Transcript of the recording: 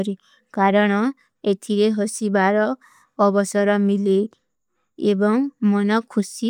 କରେଂ। କାରଣ ଏଠୀରେ ହସୀ ବାର ଅବସର ମିଲେ ଏବଂ ମନା ଖୁଶୀ